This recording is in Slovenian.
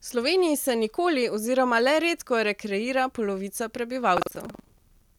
V Sloveniji se nikoli oziroma le redko rekreira polovica prebivalcev.